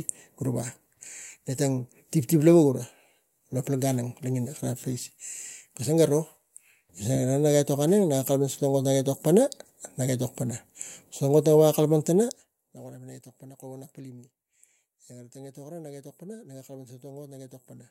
e tang. Tiptip gura lo pan gan ngan logina kisang garo e na nak etok i e nek tang ot nak etok gi na nak etok pana so vo tang ot na veko kalapang tana na vana etok pana nak klini e gak etok gara nak naga kalapang pana so tang ot nak etok pana.